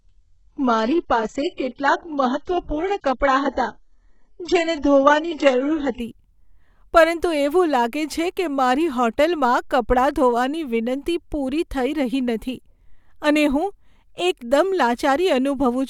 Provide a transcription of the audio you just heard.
મારી પાસે કેટલાંક મહત્ત્વપૂર્ણ કપડાં હતાં જેને ધોવાની જરૂર હતી, પરંતુ એવું લાગે છે કે મારી હોટલમાં કપડાં ધોવાની વિનંતી પૂરી થઈ રહી નથી, અને હું એકદમ લાચારી અનુભવું